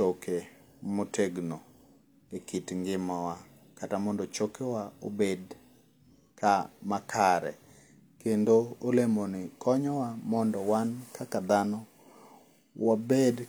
choke motegno, e kit ngimawa. Kata mondo chokewa obed ka, makare. Kendo olemoni konyowa mondo wan kaka dhano, wabed ,